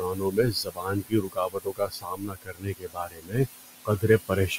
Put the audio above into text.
میں زبان کی رکاوٹوں کا سامنا کرنے کے بارے میں قدرے پریشان